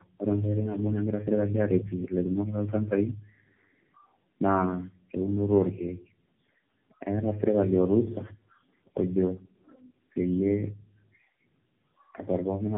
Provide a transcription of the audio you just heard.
ore enkoitoi nagira serkali aretie laremok lolchambai na eunoto orkiek eeta serkali orusa ojo peepal pooki ngae